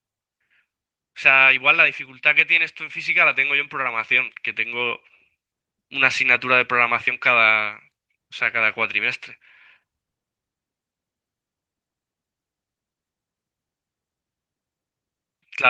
o sea, igual la dificultad que tienes tú en física la tengo yo en programación, que tengo una asignatura de programación cada, o sea, cada cuatrimestre.